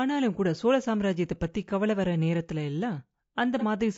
ஆனாலும் கூட சோழ சாம்ராஜ்யத்தை பற்றி கவலை வர நேரத்தில் எல்லாம் அந்த மாதிரி